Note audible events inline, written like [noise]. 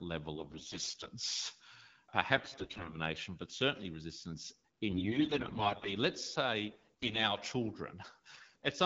level of resistance, perhaps determination, but certainly resistance in you than it might be, let's say, in our children. [laughs] It's